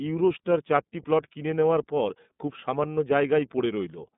Eurostar চারটি plot কিনে নেওয়ার পর, খুব সামান্য জায়গাই পড়ে রইল